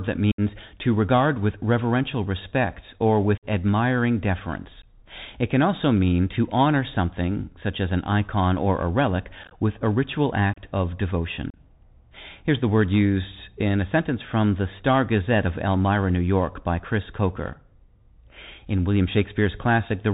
that means to regard with reverential respect or with admiring deference. It can also mean to honor something, such as an icon or a relic, with a ritual act of devotion. Here's the word used in a sentence from the Star Gazette of Elmira, New York, by Chris Kocher. In William Shakespeare's classic, the